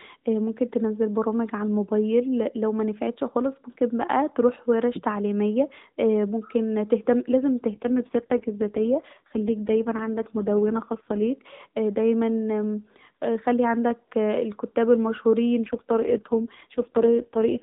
انا ممكن تنزل برامج علي الموبايل ولو منفعتش خالص ممكن بقي تروح ورش تعمليميه ممكن تهتم لازم تهتم الذاتيه وان دايما يكون عندك مدونه خاصه بيك ودايما خلي عندك الكتاب المشهورين شوف طريقه